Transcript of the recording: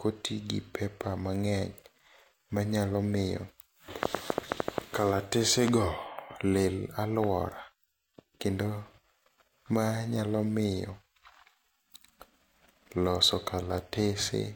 okotigi paper mang'eny manyalo miyo kalatesego lil aluora, kendo ma nyalo miyo loso kalatese